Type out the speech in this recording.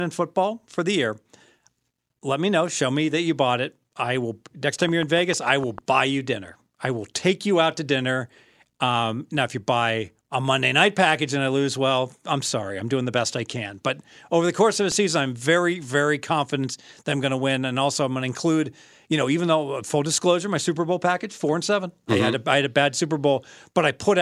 in football for the year, let me know. Show me that you bought it. I will, next time you're in Vegas, I will buy you dinner. I will take you out to dinner. Um, now, if you buy a Monday night package and I lose, well, I'm sorry. I'm doing the best I can. But over the course of a season, I'm very, very confident that I'm going to win. And also, I'm going to include, you know, even though uh, full disclosure, my Super Bowl package four and 7 mm-hmm. I had mm-hmm. a, I had a bad Super Bowl, but I put